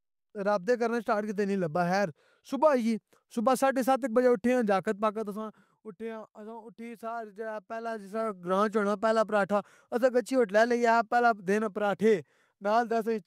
رابطے کرنا سٹارٹ کیتے نئی لبھے خیر ، صبح ہوئی گئی، صبح ساڑھے ست اک وجے اٹھے جاکت واقات آساں اٹھے اں ، آساں اٹھے ساتھ ہی جہرڑا پِہلاں جس طرح گراں چ ہوندا پہلا پراٹھا ، آسان کوئی اچھی ہوٹل لی ہاں پہلا دے نا پراٹھے ، نال دے آساں